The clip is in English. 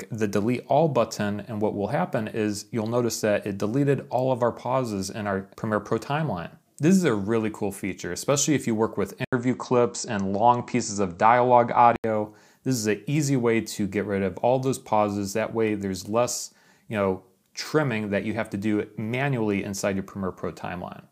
the delete all button and what will happen is you'll notice that it deleted all of our pauses in our Premiere Pro timeline. This is a really cool feature, especially if you work with interview clips and long pieces of dialogue audio. This is an easy way to get rid of all those pauses. That way there's less, you know, trimming that you have to do manually inside your Premiere Pro timeline.